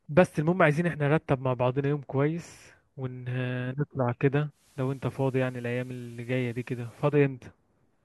بس المهم عايزين احنا نرتب مع بعضنا يوم كويس ونطلع كده لو انت فاضي يعني الايام اللي جاية دي كده فاضي امتى